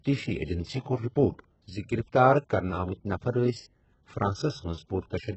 تفتیشی agency کوٚر report زِ گرفتار کرنہ آمتۍ نفر ٲسۍ فرانسس منز پُر تشدُد